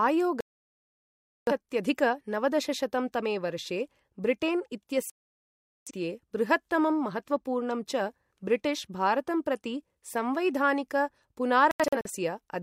आयोगः अष्टाविंशत्यधिक नवदशशतं तमे वर्षे ब्रिटेन् इत्यस्य आधिपत्ये बृहत्तमं महत्त्वपूर्णं च ब्रिटिश् भारतं प्रति संवैधानिक पुनारचनस्य